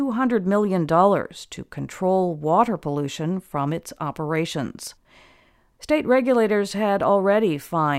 $200 million to control water pollution from its operations. State regulators had already fined